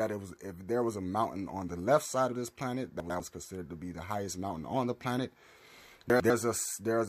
that it was if there was a mountain on the left side of this planet that was considered to be the highest mountain on the planet, there's a there's